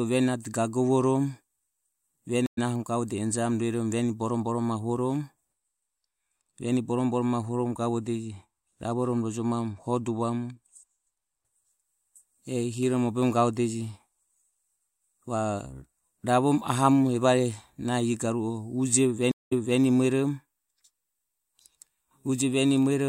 veni ade gagovoromo veni nahoromo gavodeje enijamu rueromo veni boromo boromo mae huoromo gavodeje. Ravoromo rojomo hoduvamu ehi hiromo moberomo gavodeje va o ravoromo ahamu nahi ie garuho uje veni re mueromo